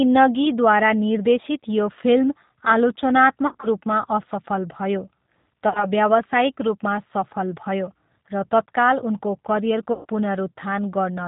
किन्नगीद्वारा निर्देशित यो फिल्म आलोचनात्मक रूपमा असफल भयो, तर व्यवसायिक रूपमा सफल भयो र तत्काल उनको करियरको पुनरुत्थान गर्न